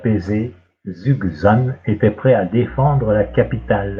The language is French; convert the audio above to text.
apaisé, Zhuge Zhan était prêt à défendre la capitale.